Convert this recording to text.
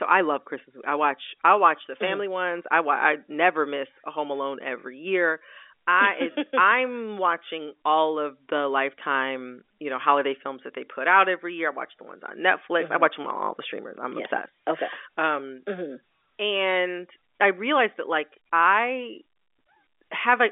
I love Christmas. I watch I watch the mm-hmm. family mm-hmm. ones. I I never miss a Home Alone every year. I I'm watching all of the lifetime, you know, holiday films that they put out every year. I watch the ones on Netflix. Mm-hmm. I watch them on all the streamers. I'm yes. obsessed. Okay. Um mm-hmm. and I realized that like I have like